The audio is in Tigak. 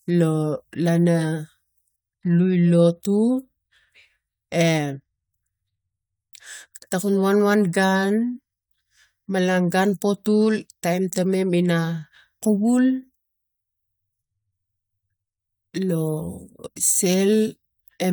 lo lana lui lotu e takun wanwan gun malang gun patul taim tamem ina kuval lo sel